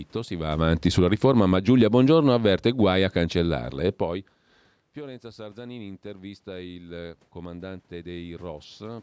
dritto, si va avanti sulla riforma, ma Giulia Bongiorno avverte guai a cancellarle. E poi Fiorenza Sarzanini intervista il comandante dei ROS,